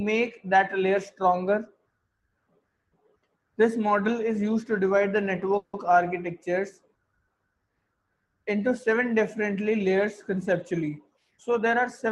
make that layer stronger. This model is used to divide the network architectures into seven differently layers conceptually. So there are seven